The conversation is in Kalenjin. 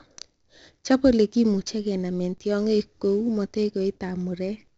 Chop ele kimuche kenamen tiongik kou motegoit ab murek.